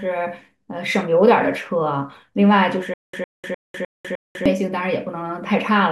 是呃省油点儿的车，另外就是全性当然也不能太差